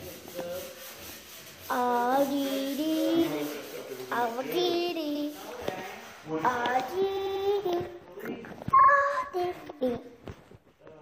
Oh dee dee. Oh dee dee. Oh dee dee. Oh dee dee.